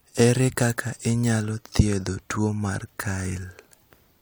erer kaka inyal thiedhi tuo mar Kyrle?